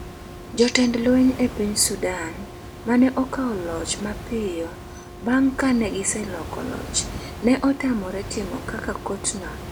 jotend lweny e piny Sudan ma ne okawo loch mapiyo bang’ ka ne giseloko loch, ne otamore timo kaka kotno